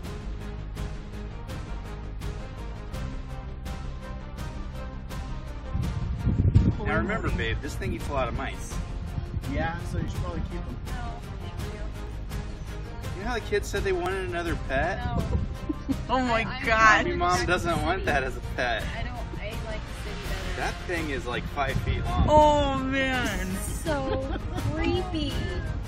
Now remember, babe, this thing eats a lot of mice. Yeah, so you should probably keep them. No, thank you. You know how the kids said they wanted another pet? No. oh my I, god. My mom doesn't want that as a pet. That thing is like five feet long. Oh man. So creepy.